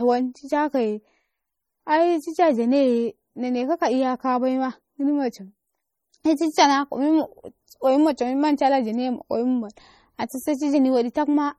cawan cicakaye ai cicayaneye naneka ka iyaka baima giɗmacin seci janaka gwayimma cawan man cala jane ma gwayim ance se ci jani waɗi takma